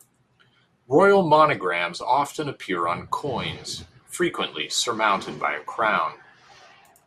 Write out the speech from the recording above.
Royal monograms often appear on coins, frequently surmounted by a crown.